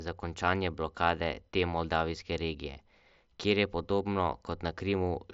za končanje blokade te moldavijske regije, kjer je podobno kot na Krimu